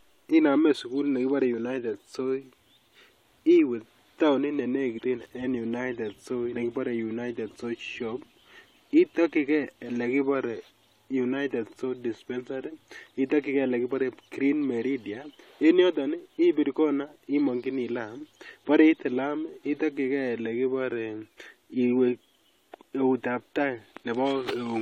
Inamen sugulit nekibore United Soi, iwe taonit ne negit en United Soi nekibore United Soishop. Itakyike lekibore United Soi Dispensary, itokyike olekibore green meridia. En yoton ibir kona yemongyini laam, bore iite laam, itokyike elekibore, iwe eutab tai nebo